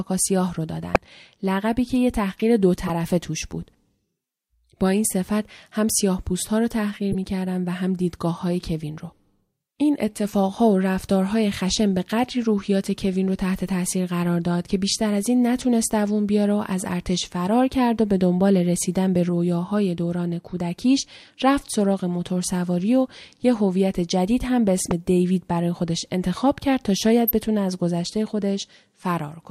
کاکاسیاه رو دادن. لقبی که یه تحقیر دو طرفه توش بود. با این صفت هم سیاه پوست ها رو تحقیر می و هم دیدگاه های کوین رو. این اتفاقها و رفتارهای خشم به قدری روحیات کوین رو تحت تاثیر قرار داد که بیشتر از این نتونست دووم بیاره و از ارتش فرار کرد و به دنبال رسیدن به رویاهای دوران کودکیش رفت سراغ موتورسواری و یه هویت جدید هم به اسم دیوید برای خودش انتخاب کرد تا شاید بتونه از گذشته خودش فرار کنه.